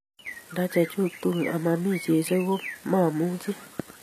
Nda chachug tugul ama mi Jesu kot mamuchi